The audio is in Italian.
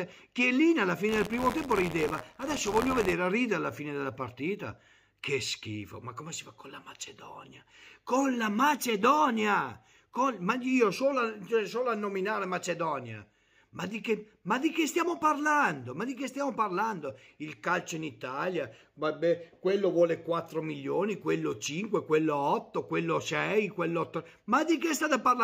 Chiellini alla fine del primo tempo rideva, adesso voglio vedere ride alla fine della partita. Che schifo, ma come si fa con la Macedonia? Con la Macedonia! Con, ma io solo, cioè, solo a nominare Macedonia. Ma di, che, ma di che stiamo parlando? Ma di che stiamo parlando? Il calcio in Italia, vabbè, quello vuole 4 milioni, quello 5, quello 8, quello 6, quello 8. Ma di che state parlando?